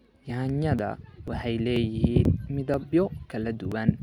Yaanyada waxay leeyihiin midabyo kala duwan.